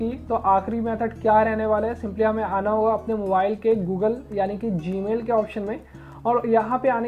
की तो आखिरी मेथड क्या रहने वाला है सिंपली हमें आना होगा अपने मोबाइल के गूगल यानी कि जी के ऑप्शन में और यहाँ पे आने